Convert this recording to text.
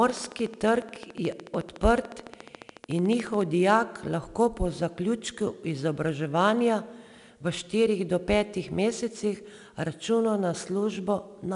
Pomorski trg je odprt in njihov dijak lahko po zaključku izobraževanja v štirih do petih mesecih računa na službo